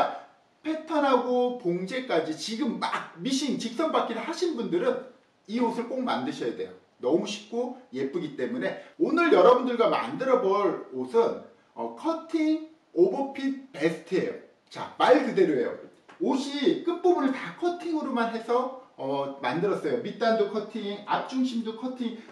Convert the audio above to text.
패턴하고 봉제까지 지금 막 미싱 직선 받기를 하신 분들은 이 옷을 꼭 만드셔야 돼요. 너무 쉽고 예쁘기 때문에 오늘 여러분들과 만들어 볼 옷은 어, 커팅 오버핏 베스트예요. 자, 말 그대로예요. 옷이 끝부분을 다 커팅으로만 해서 어, 만들었어요. 밑단도 커팅, 앞중심도 커팅,